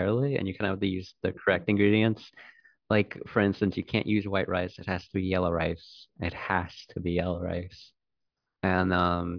entirely, and you kind of have to use the correct ingredients. Like for instance, you can't use white rice. It has to be yellow rice. It has to be yellow rice. And um,